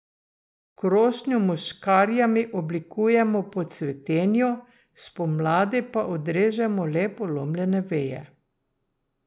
Krošnjo mu s škarjami oblikujemo po cvetenju, spomladi pa odrežemo le polomljene veje.